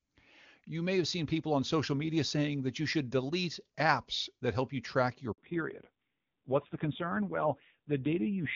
You may have seen people on social media saying that you should delete apps that help you track your period. What's the concern? Well, the data you